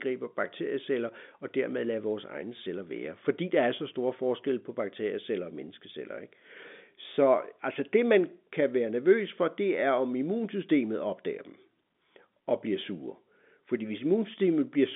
angriber bakterieceller, og dermed lader vores egne celler være. Fordi der er så store forskelle på bakterieceller og menneskeceller. Ikke? Så altså det, man kan være nervøs for, det er, om immunsystemet opdager dem og bliver sure. Fordi hvis immunsystemet bliver